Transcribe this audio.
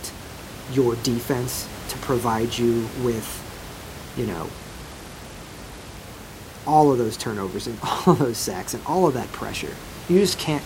your defense to provide you with, you know, all of those turnovers and all of those sacks and all of that pressure. You just can't